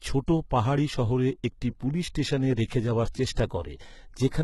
ছোট পাহাড়ি শহরে একটি পুলিশ স্টেশনে রেখে যাওয়ার চেষ্টা করে, যেখানে